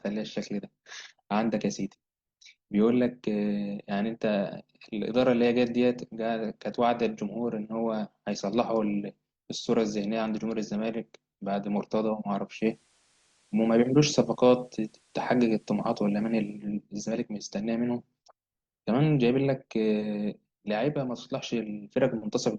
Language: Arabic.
مخليها الشكل ده عندك يا سيدي بيقول لك آه، يعني أنت الإدارة اللي هي جت ديت جا- كانت واعدة الجمهور إن هو هيصلحوا ال- الصورة الذهنية عند جمهور الزمالك بعد مرتضى وما أعرفش إيه وما بيعملوش صفقات تحقق الطموحات والأمان اللي الزمالك مستناه منهم كمان جايبين لك آه، لعيبة ما تصلحش الفرق منتصف